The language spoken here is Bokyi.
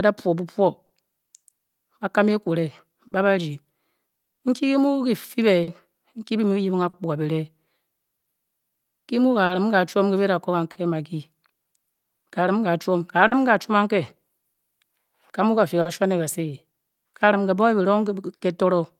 baba pour ba kam a pole ba ba ker be inke ga mu ga fe be nte be mu yepong apkorka be le kemu ka lem fia chom bela ko kanke maggi ka lan ka chiom kakem ka chiom ma ke ka mu ka fa siong ka si ka lem bong bong